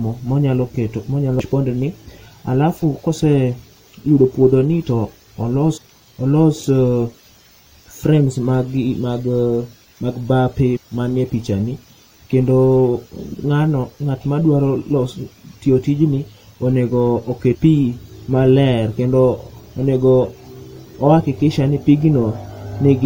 monyalo keto, monyalo pond ni. Alafu kose yudo puodhoni to olos frames mag bape mane pichani. Kendo ng'ano, ng'at madwaro loso tiyo tijni onego oket pi maler. Kendo onego o hakikisha ni pigno nigi